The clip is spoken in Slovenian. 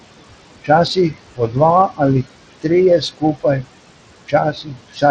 Včasih po dva ali trije skupaj, včasih vsa